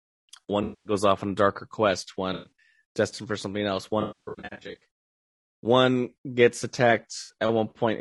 One goes off on a darker quest. One destined for something else. One for magic one gets attacked at one point